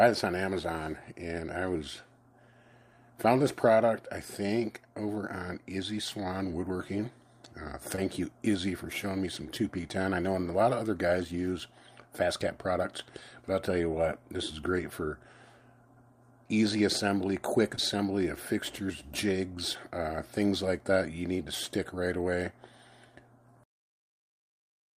buy this on Amazon, and I was found this product I think over on Izzy Swan Woodworking. Uh, thank you, Izzy, for showing me some 2P10. I know a lot of other guys use FastCap products, but I'll tell you what, this is great for easy assembly, quick assembly of fixtures, jigs, uh, things like that you need to stick right away.